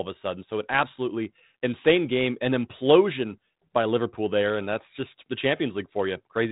of a sudden. So, an absolutely insane game, an implosion by Liverpool there. And that's just the Champions League for you. Crazy